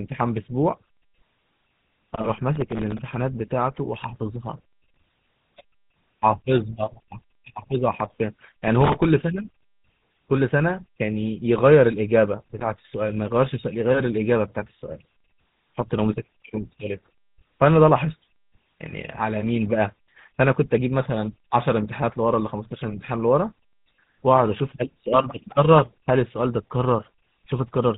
الامتحان باسبوع اروح ماسك الامتحانات بتاعته وحافظها حافظها حافظها حرفيا يعني هو كل سنة كل سنة كان ي- يغير الإجابة بتاعة السؤال ما يغيرش السؤال يغير الإجابة بتاعة السؤال يحط نموذج مختلف فأنا ده لاحظته يعني على مين بقى فأنا كنت أجيب مثلا 10 امتحانات لورا ولا 15 امتحان لورا وأقعد أشوف هل السؤال ده اتكرر هل السؤال ده اتكرر شوف اتكرر